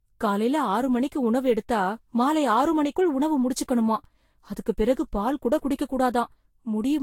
காலைல ஆறு மணிக்கு உணவு எடுத்தா மாலை ஆறு மணிக்குள் உணவு முடிச்சிக்கணுமா.அதுக்குபிறகு பால் கூட குடிக்கக்கூடாதாம், முடியுமான்னு